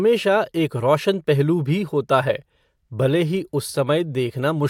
हमेशा एक रोशन पहलू भी होता है, भले ही उस समय देखना